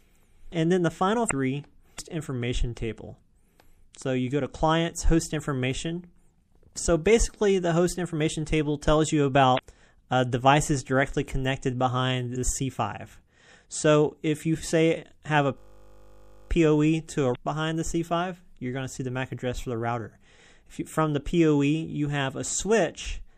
And then the final 253 information table. So you go to clients host information. So basically the host information table tells you about uh, devices directly connected behind the C5. So if you say have a PoE to a behind the C5, you're going to see the MAC address for the router. If you, from the PoE, you have a switch